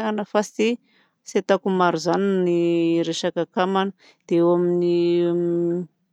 fiainana fa tsy ts ataoko maro zany ny resaka namana.